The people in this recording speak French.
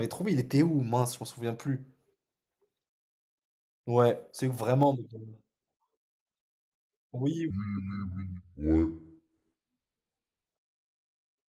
avait trouvé, il était où? Mince, je m'en souviens plus. Ouais, c'est vraiment. Oui, oui, oui, oui. Ouais,